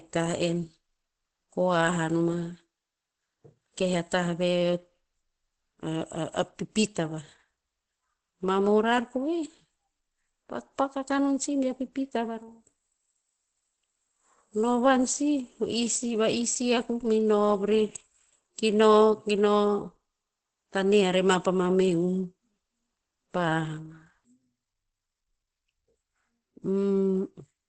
tah en ko hah a noma. Keh a tah ve, a pipit avah. Ma morar ko ve, pakpak akah non sih bear pipit a varor. Novan sih, to isi va isi akuk bi nov rer. Ki nov, ki no, tane a rema pa ma meh hum. Pa hah ama